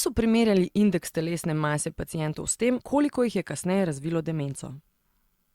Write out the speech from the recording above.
so primerjali indeks telesne mase pacientov s tem, koliko jih je kasneje razvilo demenco.